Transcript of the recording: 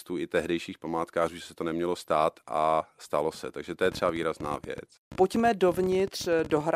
i tehdejších památkářů, že se to nemělo stát a stalo se. Takže to je třeba výrazná věc. Pojďme dovnitř eh, do